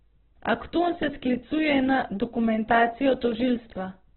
Akton se sklicuje na dokumentacijo tožilstva.